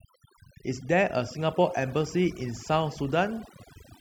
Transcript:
is there a Singapore Embassy in South Sudan